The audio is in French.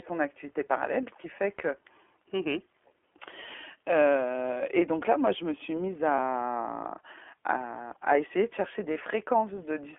son activité parallèle qui fait que. Mmh et donc là, moi, je me suis mise à à, essayer de chercher des fréquences de